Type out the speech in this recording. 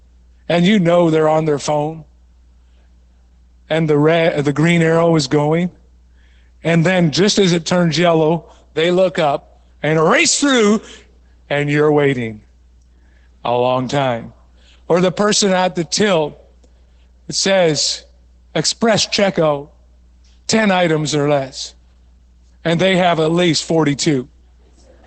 and you know they're on their phone, and the red, the green arrow is going, and then just as it turns yellow, they look up and race through, and you're waiting a long time. Or the person at the till, it says express checkout, 10 items or less. And they have at least 42.